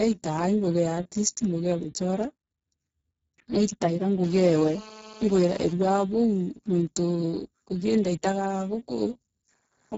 aritaa I ngûgi ya artist ngûgi ya gûchora nairiraira ngûgi yawe ingwirairija boû nontû ngûgi ndairaga gûkû